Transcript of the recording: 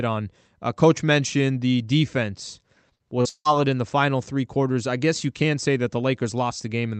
on. Uh, coach mentioned the defense was solid in the final three quarters. I guess you can say that the Lakers lost the game in